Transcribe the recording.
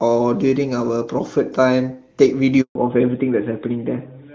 or during out prophet time take video of everything that's happening there